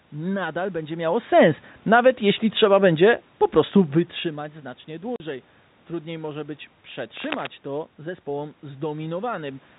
nadal będzie miało sens, nawet jeśli trzeba będzie po prostu wytrzymać znacznie dłużej. Trudniej może być przetrzymać to zespołom zdominowanym